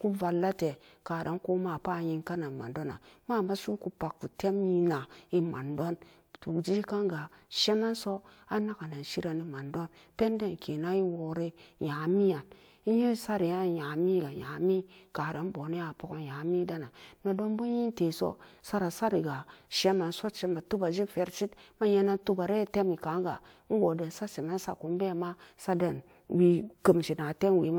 ku vallate karan kemaapat a'nyekanan mandonan mama su'uku pagku tem na'a e-mandon tog jekanga shemanso anagganan shirani mandon pendon kenan iwori nya milan nye sari'an nyami ga nyami karan boni apopon nyami denan nedonbo nyeteso sara-sari ga shemanso shema-tebajo tet shit ma nyenan tebare temi ka'anga nwoden sa shema sakunbega saden wii keshina temwema